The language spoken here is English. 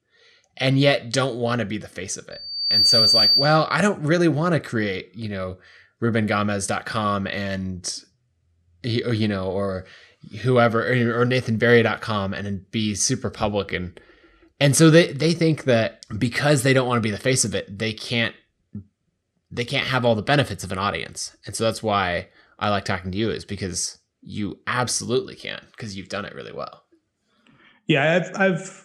and yet don't want to be the face of it. And so it's like, well, I don't really want to create, you know, rubengamez.com and, you know, or whoever, or, nathanbarry.com and be super public. And, and so they, they think that because they don't want to be the face of it, they can't, they can't have all the benefits of an audience. And so that's why I like talking to you is because you absolutely can because you've done it really well. Yeah, I've, I've